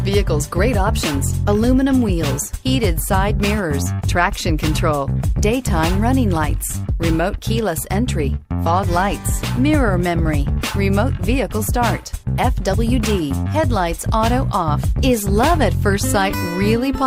vehicle's great options. Aluminum wheels, heated side mirrors, traction control, daytime running lights, remote keyless entry, fog lights, mirror memory, remote vehicle start, FWD, headlights auto off. Is love at first sight really